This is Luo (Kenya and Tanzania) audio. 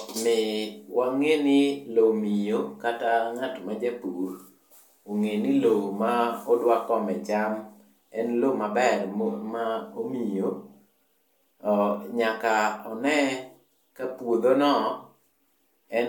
mi wang'eni lowo miyo kata ng'at majapur ong'eni lowo ma odwa kome cham en lowo maber kata ma miyo one ka puothono en